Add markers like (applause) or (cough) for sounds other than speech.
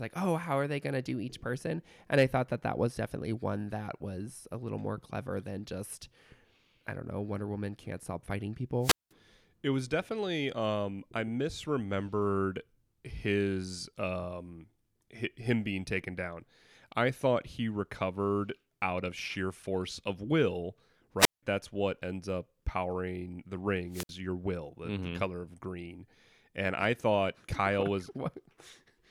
like, oh, how are they going to do each person? And I thought that that was definitely one that was a little more clever than just I don't know, Wonder Woman can't stop fighting people. It was definitely um, I misremembered his um, him being taken down. I thought he recovered out of sheer force of will, That's what ends up powering the ring your will, the, mm-hmm. the color of green. And I thought (laughs) Kyle was what?